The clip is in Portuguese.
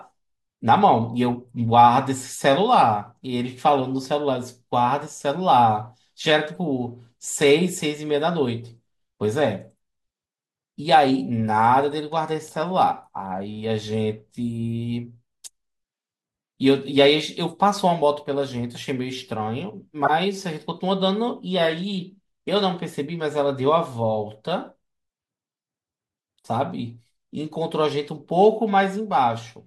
na mão. E eu guardo esse celular. E ele falando no celular, eu disse, guarda esse celular. Já era tipo seis, seis e meia da noite. Pois é. E aí, nada dele guardar esse celular. Aí a gente. E, eu, e aí eu passou uma moto pela gente, achei meio estranho, mas a gente continuou andando. E aí eu não percebi, mas ela deu a volta, sabe? E encontrou a gente um pouco mais embaixo